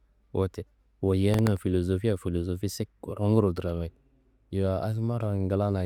Wote woyianga filozofia, filozofi sek ko runguro travayi, yowo adi marawayid nglanna